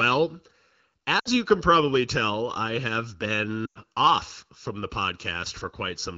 well. As you can probably tell, I have been off from the podcast for quite some